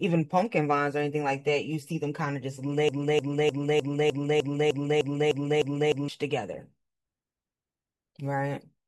even pumpkin vines or anything like that, you see them kind of just laid bunched together, right?